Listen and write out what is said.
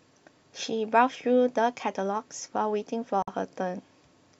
she browsed through the catalogues while waiting for her turn